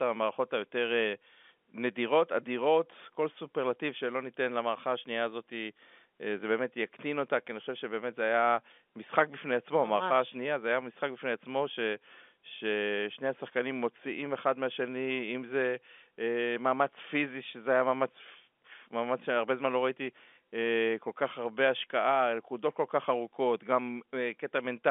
המערכות היותר אה, נדירות, אדירות, כל סופרלטיב שלא ניתן למערכה השנייה הזאת, אה, זה באמת יקטין אותה, כי אני חושב שבאמת זה היה משחק בפני עצמו, המערכה השנייה, זה היה משחק בפני עצמו ש... ששני השחקנים מוציאים אחד מהשני, אם זה אה, מאמץ פיזי, שזה היה מאמץ, מאמץ שהרבה זמן לא ראיתי אה, כל כך הרבה השקעה, נקודות כל כך ארוכות, גם אה, קטע מנטלי,